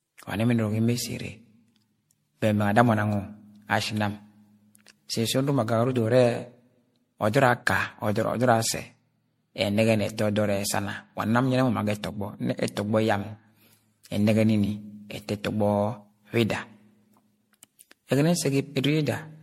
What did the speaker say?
wa nẹ ẹmẹn ọrọk emo ẹssẹ ere bẹng–bẹng ada mọ nang o ashi nam sins ye onurom agagara udod ure,"ọdọd asẹ ẹnẹgẹ ni eta ọdọd ẹ sana" wa nam nyẹnẹ mọ ma ga ẹtọgbọ nnẹ ẹtọgbọ yam ẹnẹgẹ nini ẹta ẹtọgbọ bida ẹgọnọ yẹ nsẹ ga ẹdudu yida